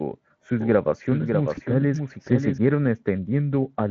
sus grabaciones musicales se siguieron extendiendo a lo